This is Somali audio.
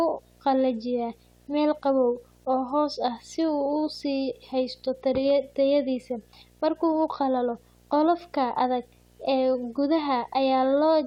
qalajiyaa meel qabow oo hoos ah si uu u sii haysto tayadiisa. Marka uu qalalo, qolofka adag ee gudaha ayaa la